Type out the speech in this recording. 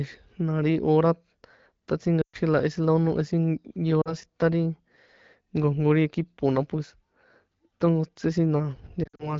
na ri hora ṭatsínkaxin la jehe sin la ó nohe sin nkeora sitan ri nkojnko ri equipo, na pues tonkotse sin na nchexroan